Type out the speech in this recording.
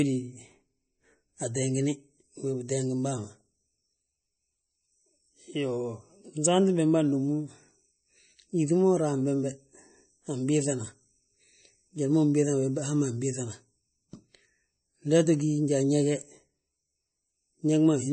nwidi ateegini hu biteengim bàa ma? Iyoo, nsaanti bembe handomu, gyíŧi ma uraam bembe, anbiiŧana njali ma inbiiŧa ma bembe hamma anbiiŧana. Nda ato gí njan ñég he, ñég ma,